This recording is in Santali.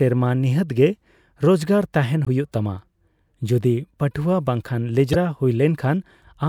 ᱥᱮᱨᱢᱟ ᱱᱤᱦᱟᱹᱛ ᱜᱮ ᱨᱳᱡᱜᱟᱨ ᱛᱟᱦᱮᱸᱱ ᱦᱩᱭᱩᱜ ᱛᱟᱢᱟ, ᱡᱳᱫᱤ ᱯᱟᱹᱴᱷᱟᱹᱣᱟᱹ ᱵᱟᱝᱠᱷᱟᱱ ᱞᱮᱡᱨᱟ ᱦᱩᱭ ᱞᱮᱱᱠᱷᱟᱱ